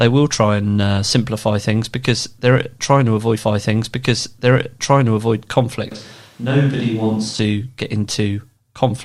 They will try and uh, simplify things because they're trying to avoid conflict. Nobody wants to get into conflict